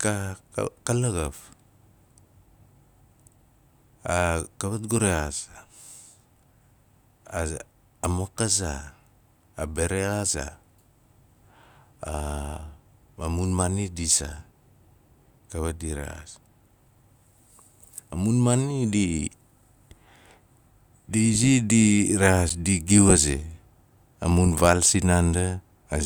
ka- ka lagof. Aa kawat gu rexaas aa- za- a mok ka zaa, a bare xa saa, aa- a mun maandi di sa, kawat di rexaas. A mun maani di, di zi di rexaas di giu aze, a mu faal sinaande a